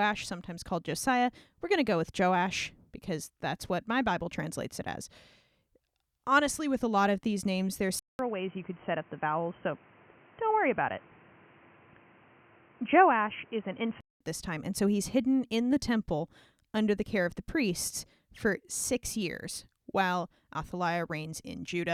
sometimes called Josiah. We're going to go with Joash because that's what my Bible translates it as. Honestly, with a lot of these names, there's several ways you could set up the vowels, so don't worry about it. Joash is an infant at this time, and so he's hidden in the temple under the care of the priests for six years while Athaliah reigns in Judah,